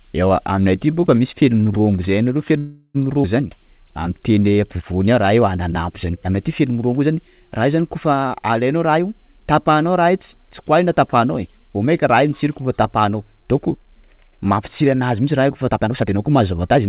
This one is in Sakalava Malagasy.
Ewa Aminay aty bôka misy feli-morongo zay: hainao feli-morongo zany? _x000D_ Amiteny ampovoany ao raha io ananambo zany, aminay aty feli-morongo zany, raha io zany kôfa, alainao raha io, tapahinao raha io, tsy quoi io na tapahinao e! _x000D_ Vao mainka mampitsiry kôfa tapahinao, donc mampitsiry anazy mintsy raha io kôfa tapahinao sady anao koa mahazo avantage